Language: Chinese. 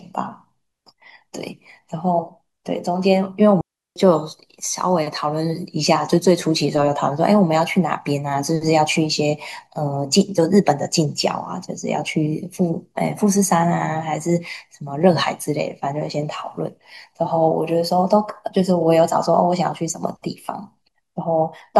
吧。对，然后对中间，因为我们就有稍微讨论一下，就最初期的时候有讨论说，哎，我们要去哪边啊？是不是要去一些呃近就日本的近郊啊？就是要去富哎富士山啊，还是什么热海之类的，反正就先讨论。然后我觉得说都可就是我有找说哦，我想要去什么地方。然后